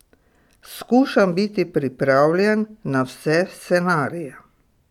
Skušam biti pripravljen na vse scenarije.